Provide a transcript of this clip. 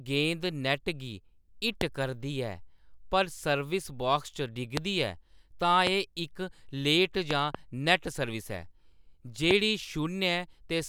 गेंद नैट्ट गी हिट करदी ऐ पर सर्विस बॉक्स च डिगदी ऐ, तां एह्‌‌ इक लेट जां नैट्ट सर्विस ऐ, जेह्‌‌ड़ी शून्य ऐ ते